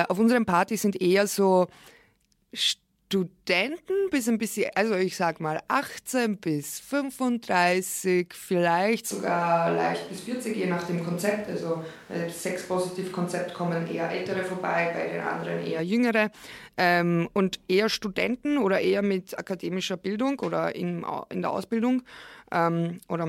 auf unseren Partys sind eher so st Studenten bis ein bisschen, also ich sag mal 18 bis 35, vielleicht sogar leicht bis 40, je nach dem Konzept. Also bei dem Sex-Positiv-Konzept kommen eher Ältere vorbei, bei den anderen eher Jüngere. Ähm, und eher Studenten oder eher mit akademischer Bildung oder in, in der Ausbildung ähm, oder